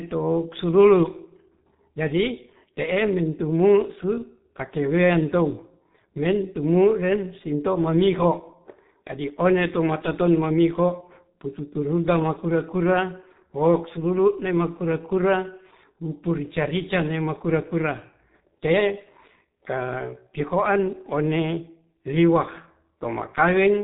to sululu jadi te'e mentumu su kakeyen tou wen tumu ren sinto mamiho jadi one tumataton mamiho pu tuturuga ma kure-kure wo sululu ne ma kura-kura mupur rica-rica nema kura-kura t pihoan one liawakh tomakkaweng